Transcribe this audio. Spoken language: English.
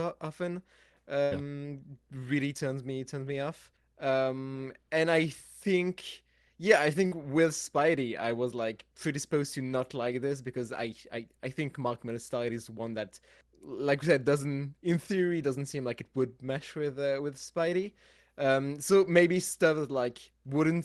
often um, yeah. really turns me turns me off. Um, and I think yeah, I think with Spidey I was like predisposed to not like this because I I, I think Mark Millar's style is one that like we said doesn't in theory doesn't seem like it would mesh with uh, with Spidey. Um, so maybe stuff that like wouldn't